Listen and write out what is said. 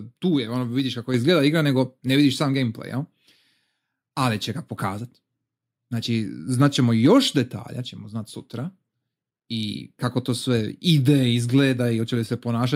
tu je, ono vidiš kako izgleda igra, nego ne vidiš sam gameplay, jel? Ali će ga pokazat. Znači, znaćemo još detalja, ćemo znat sutra. I kako to sve ide, izgleda i hoće li se ponašati